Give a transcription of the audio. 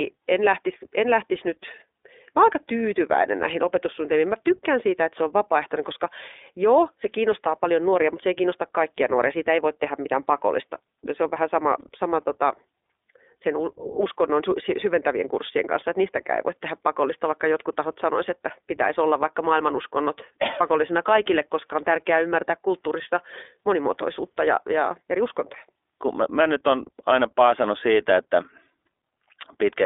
en lähtisi en lähtis nyt mä oon aika tyytyväinen näihin opetussuunnitelmiin. Mä tykkään siitä, että se on vapaaehtoinen, koska joo, se kiinnostaa paljon nuoria, mutta se ei kiinnosta kaikkia nuoria. Siitä ei voi tehdä mitään pakollista. Se on vähän sama, sama tota, sen uskonnon syventävien kurssien kanssa, että niistäkään ei voi tehdä pakollista, vaikka jotkut tahot sanoisivat, että pitäisi olla vaikka maailmanuskonnot pakollisena kaikille, koska on tärkeää ymmärtää kulttuurista monimuotoisuutta ja, ja eri uskontoja. Kun mä, mä nyt on aina paasannut siitä, että –